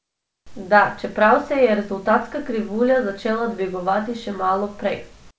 Da, čeprav se je rezultatska krivulja začela dvigovati že malo prej.